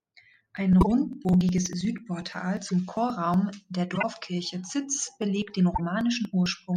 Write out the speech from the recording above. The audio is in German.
Ein rundbogiges Südportal zum Chorraum der Dorfkirche Zitz belegt den romanischen Ursprung